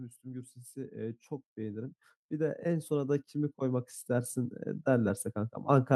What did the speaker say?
Müslüm Gürses'i e, çok beğenirim. Bir de en sona da kimi koymak istersin e, derlerse kankam. Ankara'dan